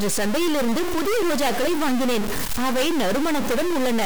சந்தையிலிருந்து புதிய ரோஜாக்களை வாங்கினேன். அவை நறுமணத்துடன் உள்ளன.